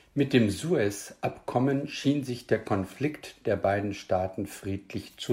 Mit dem Suez-Abkommen schien sich der Konflikt der beiden Staaten friedlich zu